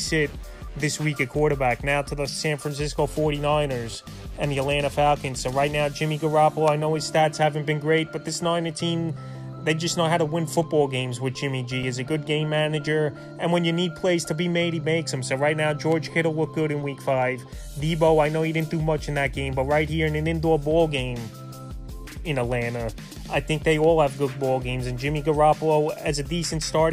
sit this week at quarterback. Now to the San Francisco 49ers and the Atlanta Falcons. So right now, Jimmy Garoppolo, I know his stats haven't been great, but this Niner team they just know how to win football games with Jimmy G. Is a good game manager, and when you need plays to be made, he makes them. So right now, George Kittle looked good in Week Five. Deebo, I know he didn't do much in that game, but right here in an indoor ball game in Atlanta, I think they all have good ball games. And Jimmy Garoppolo as a decent starting